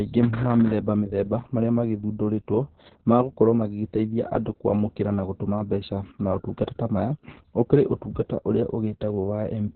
maingĩ ma mĩthemba mĩthemba, marĩa magĩthundũrĩtwo magũkorwo magĩteithia andũ kũamũkĩra na gũtũma mbeca. Maũtungata ta maya, gũkĩrĩ ũtungata ũrĩa ũgíĩtagwo wa